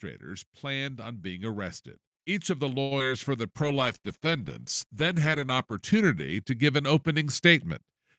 planned on being arrested. Each of the lawyers for the pro life defendants then had an opportunity to give an opening statement.